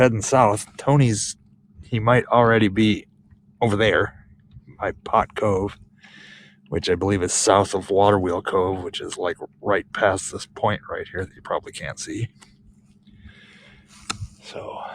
heading south. Tony's, he might already be over there by Pot Cove, which I believe is south of Waterwheel Cove, which is like right past this point right here that you probably can't see. So